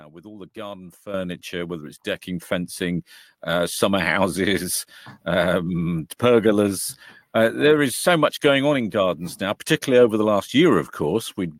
with all the garden furniture, whether it's decking, fencing, uh, summer houses, um, pergolas. Uh, there is so much going on in gardens now, particularly over the last year, of course. We,